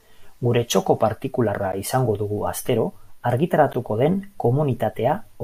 Gure txoko partikularra izango dugu astero argitaratuko den Komunitatea